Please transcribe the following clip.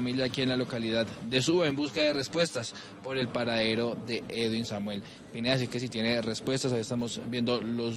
familia aquí en la localidad de Suba en busca de respuestas por el paradero de Edwin Samuel Pineda. Así que si tiene respuestas, ahí estamos viendo los